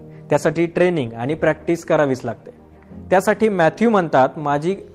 त्यासाठी ट्रेनिंग आणि प्रॅक्टिस करावीच लागते त्यासाठी मॅथ्यू म्हणतात माझी